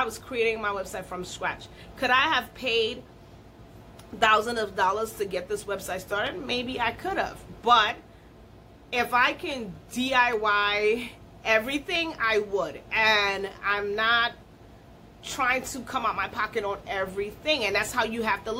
was creating my website from scratch. Could I have paid thousands of dollars to get this website started? Maybe I could have. But if I can DIY everything, I would. And I'm not trying to come out my pocket on everything. And that's how you have to